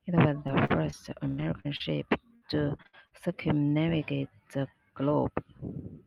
It was the first American ship to circumnavigate the globe.